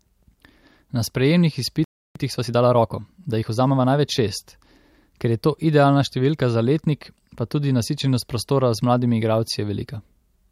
Na sprejemnih izpitih sva si dala roko, da jih vzameva največ šest, ker je to idealna številka za letnik, pa tudi nasičenost prostora z mladimi igralci je velika.